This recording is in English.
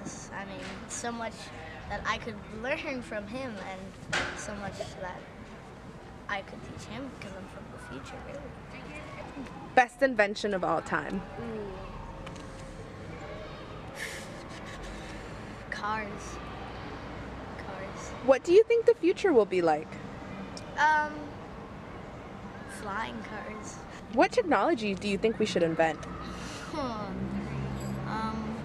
I mean, so much that I could learn from him and so much that I could teach him because I'm from the future, really. Best invention of all time. cars. Cars. What do you think the future will be like? Um, flying cars. What technology do you think we should invent? Hmm. Um,